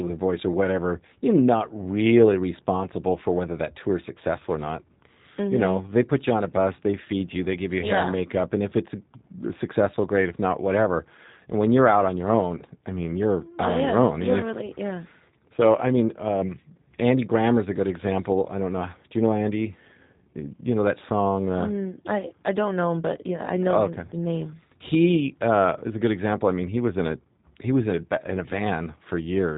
or Voice or whatever, you're not really responsible for whether that tour is successful or not. Mm-hmm. You know, mm-hmm. they put you on a bus, they feed you, they give you hair yeah. and makeup, and if it's successful, great. If not, whatever. And when you're out on your own, I mean, you're out oh, yeah. on your own. you're if, really, yeah. So I mean, um, Andy Grammer's a good example. I don't know. Do you know Andy? you know that song. Uh, mm, I I don't know him, but yeah, I know okay. the, name. He uh, is a good example. I mean, he was in a he was in a in a van for years,